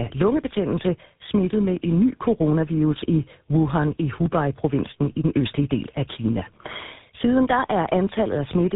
lungebetændelse smittet med en ny coronavirus i Wuhan i Hubei-provinsen i den østlige del af Kina. Siden der er antallet af smittede